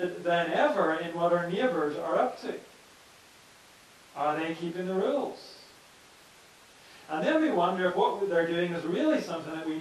than ever in what our neighbors are up to. Are they keeping the rules? And then we wonder if what they're doing is really something that we